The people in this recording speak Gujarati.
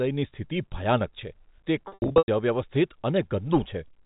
સ્થિતિ ભયાનક છે, તે ખૂબ જ અવ્યવસ્થિત અને ગંદું છે.